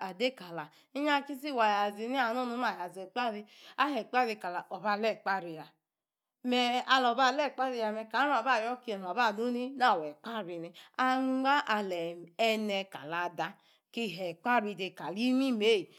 iyra ki si wa ya zini? aha nonu me aya zi ekapri. Ahe ekpari kaaloor obah ekpari ya me aloor baa lekpari ya me kana nung aba yo ke nung aba nu naa yaa zi ekpari nii? Angba ali ene kali ada aleyi aha ekpari dei kali imimeiyi